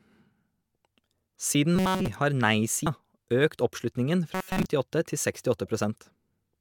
Siden mai har nei-sida økt oppslutningen fra 58 til 68 prosent.